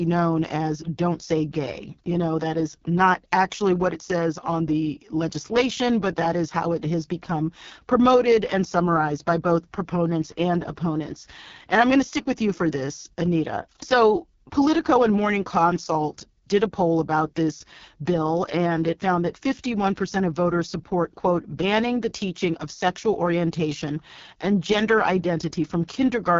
known as Don't Say Gay. You know, that is not actually what it says on the legislation, but that is how it has become promoted and summarized by both proponents and opponents. And I'm going to stick with you for this, Anita. So, Politico and Morning Consult did a poll about this bill, and it found that 51% of voters support, quote, banning the teaching of sexual orientation and gender identity from kindergarten